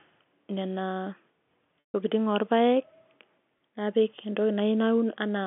nena tokitin orrpaek, napik entoki nayeu naun enaa